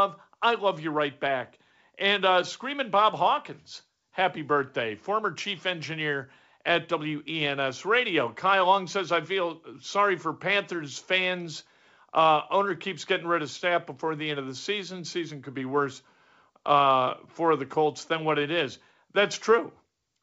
I love you right back. And uh, Screaming Bob Hawkins, happy birthday, former chief engineer at WENS Radio. Kyle Long says, I feel sorry for Panthers fans. Uh, owner keeps getting rid of staff before the end of the season. Season could be worse uh, for the Colts than what it is. That's true.